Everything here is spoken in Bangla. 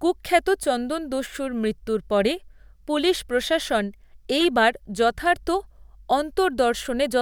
কূখ্যাত চন্দনদস্যুর মৃত্যুর পরে পুলিশপ্রশাসন এই বার যথার্থ অন্তদর্র্শনে